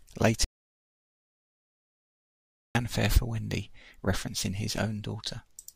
Later, "Fanfare for Wendy," referencing his own daughter.